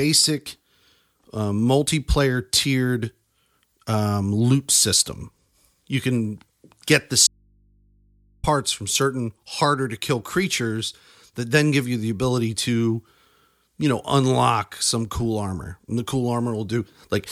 basic uh, multiplayer tiered um, loot system you can get the parts from certain harder to kill creatures that then give you the ability to you know unlock some cool armor and the cool armor will do like